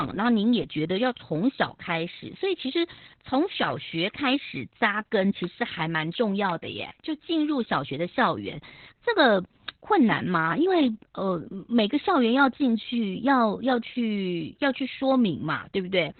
然后您也觉得要从小开始，所以其实从小学开始扎根，其实还蛮重要的耶。就进入小学的校园，这个困难吗？因为呃，每个校园要进去，要要去要去说明嘛，对不对？